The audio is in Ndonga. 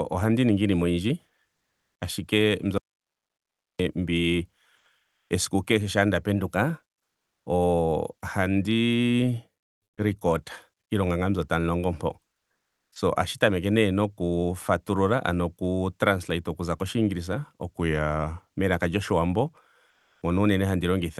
ohandi ningi iinima oyindji. Ashike mbyono mbi esiku kehe shampa nda penduka o- ohandi record. iilonga nga mbi tamu longo mpo. So ohashi tameke nee noku fatulula. ano oku translate okuza koshiingilisa okuya kelaka lyoshiwambo. Moka unene handi longitha